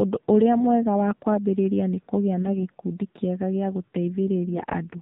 Ũndũ ũrĩa mwega wa kwambĩrĩria nĩ kũgĩa na gĩkundi kĩega gĩa gũteithĩrĩria andũ.